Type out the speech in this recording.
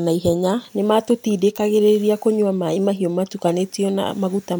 na ihenya, nĩ maatũtindĩkagĩrĩria kũnyua maaĩ mahio matukanĩtio na maguta